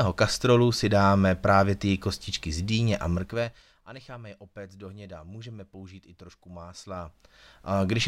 kastrolu si dáme právě ty kostičky z dýně a mrkve a necháme je opět do hněda. Můžeme použít i trošku másla. Když